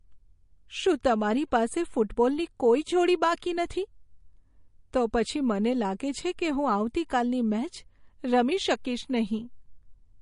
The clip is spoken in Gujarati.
શું તમારી પાસે ફૂટબોલની કોઈ જોડી બાકી નથી? તો પછી મને લાગે છે કે હું આવતીકાલની મેચ રમી શકીશ નહીં.